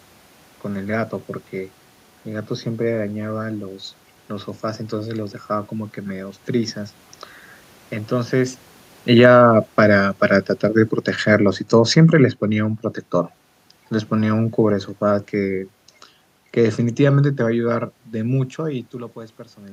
con el gato, porque el gato siempre arañaba los, los sofás, entonces los dejaba como que medio trizas. Entonces, ella, para, para tratar de protegerlos y todo, siempre les ponía un protector, les ponía un cubre sofá que que definitivamente te va a ayudar de mucho y tú lo puedes